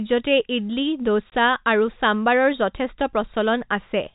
ৰাজ্যতে ইডলি, ডোছা, আৰু সাম্বাৰৰ যথেষ্ট প্ৰচলন আছে।